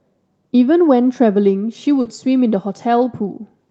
even when travelling she would swim in the hotel pool